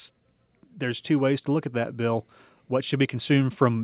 there's two ways to look at that bill. What should be consumed from you know